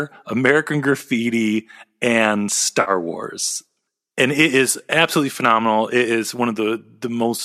American Graffiti, and Star Wars. And it is absolutely phenomenal. It is one of the, the most